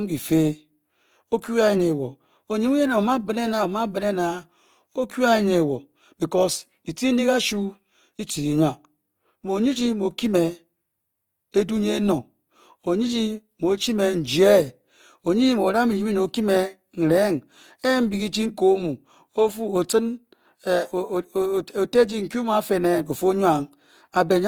kyi a-fi odakyu anyi ne wo, nang bamu ba-bini na, nang bamu ba-bini na o-kyu a anyi ne wo because dyice ndyi ke Kashi dyi-chi dyi nwa me onyi eji nu o-kya mu eduu nkyi enong mu o-chi me n-jee onyi eji mu o-ram m byirying mbyi byinong o-kye mo n-re A m-byi kyiji n-Koo omu n-fu o-cin e e otyen eji nkyi mu a-Fe neen ofi o-nwai abe nyi